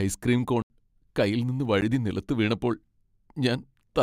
ice cream cone കൈയിൽനിന്ന് വഴുതി നിലത്ത് വീണപ്പോൾ ഞാൻ